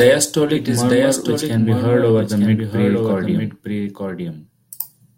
It is a diastolic murmur which can be heard over the mid-precordium.